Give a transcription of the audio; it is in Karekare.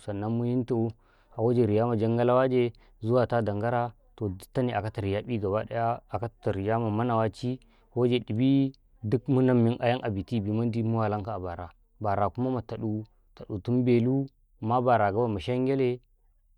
ma yun tu a wuje riya ma janga-lamaje, zuwa ta dan garaa, toh, du ta ne a'a ka ta riya ƃi, giɗ riya ma mana wacii, waje ɗibee, munan men a ye a biti, mendi muwalan ka, a bara, a kuma ma taɗu taɗu tun beluu ma bara gabai ma shangya lee,